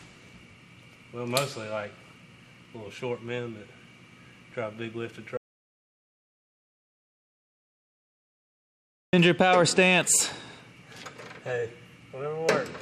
Well, mostly like little short men that drive big lifted trucks. Ginger power stance. Hey, whatever works.